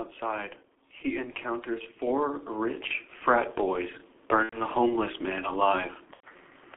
outside, he encounters four rich frat boys burning a homeless man alive.